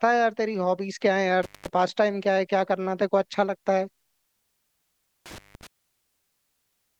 बता यार तेरी हॉबीज क्या है यार पास टाइम क्या है क्या करना तेरे को अच्छा लगता है